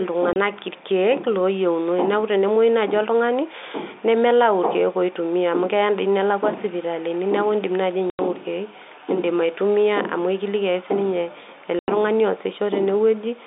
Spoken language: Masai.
iltung'anak irkeek looyieunoyu, neeku tenemuoyu naaji oltung'ani nemelau irkeek oitumia amau keya toi nelekwa sipitalini neeku iindim naaji ainyiang'u irkeek liindim aitumia amu aikiliki ake sininye ele tungun'ani oosisho tenewueji